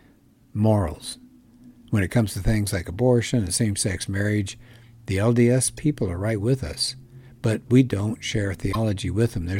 Morals. When it comes to things like abortion and same sex marriage, the LDS people are right with us but we don't share theology with them. There's